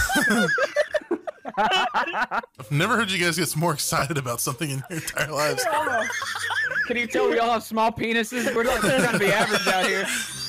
I've never heard you guys get more excited about something in your entire lives. Can you tell we all have small penises? We're not trying to be average out here.